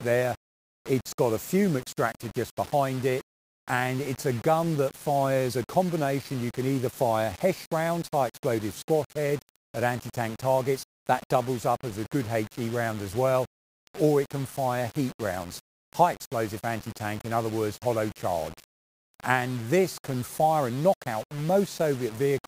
there. It's got a fume extractor just behind it and it's a gun that fires a combination. You can either fire HESH rounds, high explosive squash head, at anti-tank targets. That doubles up as a good HE round as well. Or it can fire heat rounds, high explosive anti-tank, in other words, hollow charge. And this can fire and knock out most Soviet vehicles